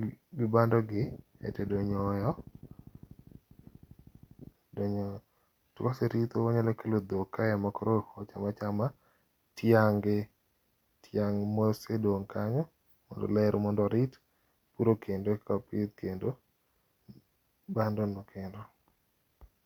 gi bando gi e tedo nyoyo, tedo nyoyo. To ka waserito wanyalo kelo dhok kae makoro ocham achame tiange, tiang mosedong kanyo ler mondo orith, koro kendo eka pidh kendo bando no kendo